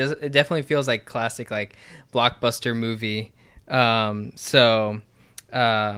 does. It definitely feels like classic, like blockbuster movie. Um, so, um,